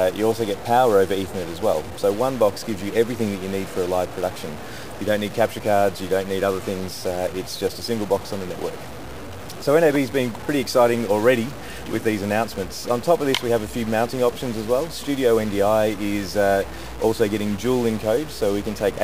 you also get power over Ethernet as well. So one box gives you everything that you need for a live production. You don't need capture cards, you don't need other things. Uh, it's just a single box on a network. So NAB's been pretty exciting already with these announcements. On top of this, we have a few mounting options as well. Studio NDI is uh, also getting dual encode, so we can take